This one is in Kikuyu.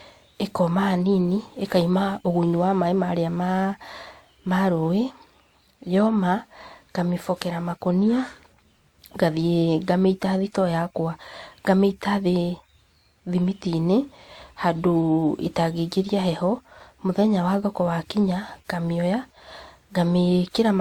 ĩkoma hanini ĩkauma maaĩ marĩa ma rũũĩ, yoma, ngamĩbokera makũnia-inĩ ngathiĩ ngamĩita thitoo yakwa, ngamĩita thĩ thimiti-inĩ, handũ ĩtangĩingĩria heho, mũthenya wa thoko wakinya ngamĩoya, ngamĩkĩra